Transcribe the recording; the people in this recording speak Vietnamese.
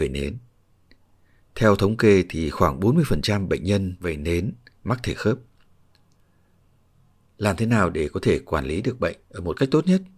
về nến. Theo thống kê thì khoảng 40% bệnh nhân về nến mắc thể khớp. Làm thế nào để có thể quản lý được bệnh ở một cách tốt nhất?